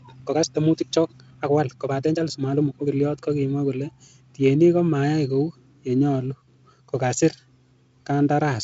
kogas temutik chok ak kowol, kobaten charles mwalimu, okiliot kokimwa kole tienik ko mayai kou ye nyolu ko kasir kandarasi.